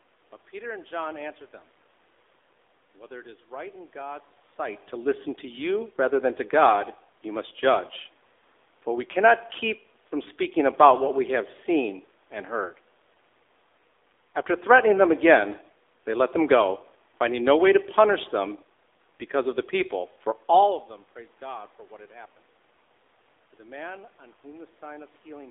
But Peter and John answered them Whether it is right in God's sight to listen to you rather than to God, you must judge. For we cannot keep from speaking about what we have seen and heard. After threatening them again, they let them go, finding no way to punish them because of the people, for all of them praised God for what had happened. For the man on whom the sign of healing